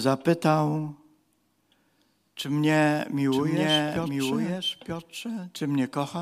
zapytał, czy mnie miłujesz, Piotrze? Czy mnie kochasz?